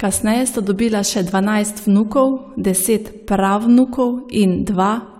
Kasneje sta dobila še dvanajst vnukov, deset pravnukov in dva